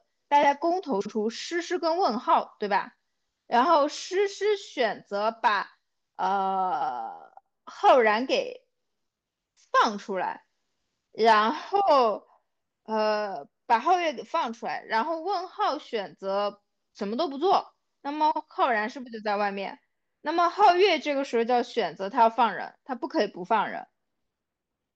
大家公投出诗诗跟问号，对吧？然后诗诗选择把呃浩然给放出来，然后呃把皓月给放出来，然后问号选择什么都不做，那么浩然是不是就在外面？那么皓月这个时候就要选择他要放人，他不可以不放人。